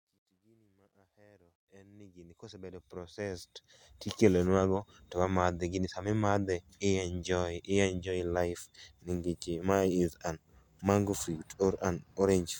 Kit gini ma ahero en ni gini kosebedo processed ti kelonwa go to wamadhe. Gini sa ma imadhe to i enjoy i enjoy life nikech ma en mango fruit or an orange